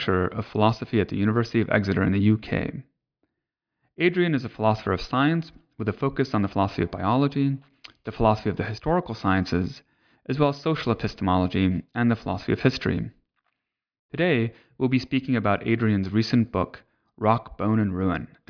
lecturer of philosophy at the University of Exeter in the UK. Adrian is a philosopher of science with a focus on the philosophy of biology, the philosophy of the historical sciences, as well as social epistemology and the philosophy of history. Today, we'll be speaking about Adrian's recent book, Rock, Bone, and Ruin